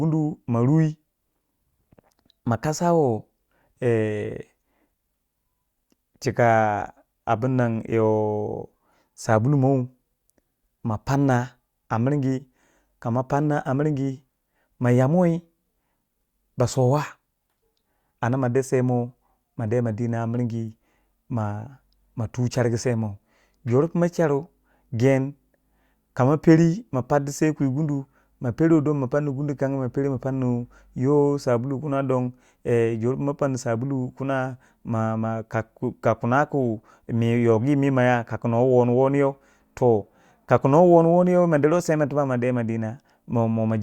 gundu ma ruwi ma kasawi eh chika abunnan eh tsabulu moi mma panna aminringyi ka ma panna a miringi mma yanuwi ba sokuwa anda ma de sei mou ma deh ma dina a miringe ma ma tu chargu sei mou, jor pu ma charu gen ka ma peri ma pardisai kwi gundu ma peri don ma pardi gundu wukangi ma pero don ma parnu yo sabulu kina don eh jor pu mo panna sabulu kina ma ma ka kina ku mer yogi mima ka kuno woni woni yoh toh ka kuno wo ni wo ni yo we toh ma deri sema tuback ma de ma dina ma ma